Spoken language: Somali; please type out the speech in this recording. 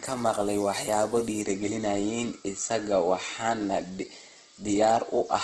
ka maqlay waxyaabo dhiirigelinaya isaga, waxaana diyaar u